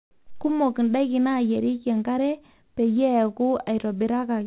kumok ndaiki naayierieki enkare peyie eku aitobiraki